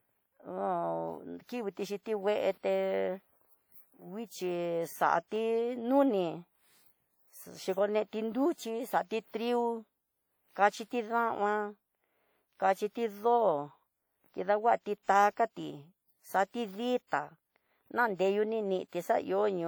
ha kinguiti xhiti ngué, té nguixhi xati nuni, xhikoneti nruchi xati trigo kaxhi dama kaxhiti ndó, kidanguati takati ati ditá neneyuni niti xayo'ó ñó